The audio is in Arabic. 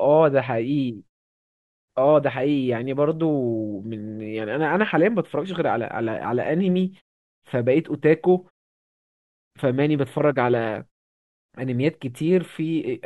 اه ده حقيقي اه ده حقيقي يعني برضو من يعني انا انا حاليا بتفرجش غير على على على انمي فبقيت اوتاكو فماني بتفرج على انميات كتير في